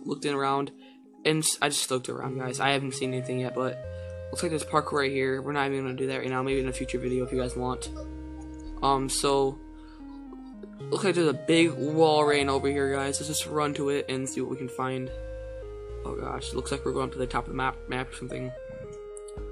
looked in around, and I just looked around, guys. I haven't seen anything yet, but looks like there's parkour right here. We're not even gonna do that right now. Maybe in a future video if you guys want. Um, so looks like there's a big wall rain over here, guys. Let's just run to it and see what we can find. Oh gosh, looks like we're going to the top of the map, map or something.